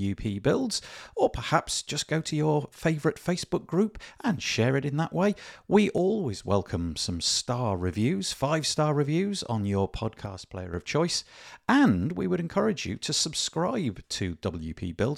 WP Builds, or perhaps just go to your favourite Facebook group and share it in that way. We always welcome some star reviews, five star reviews on your podcast player of choice, and we would encourage you to subscribe to WP Builds